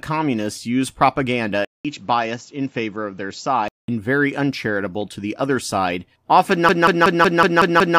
communists use propaganda, each biased in favor of their side and very uncharitable to the other side, often not